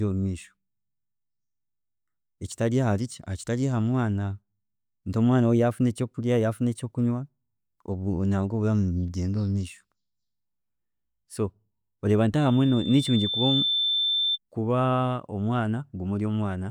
omumiisho ekitari ahari ki, ekitari ahamwaana, hati omwaana we yatunga ekyokurya, yafuna ekyokunywa oreeba nti obu- obanankogu oburamu nibugyenda omumiisho, so oreeba ngu ahamwe nikirungi kuba kuba omwana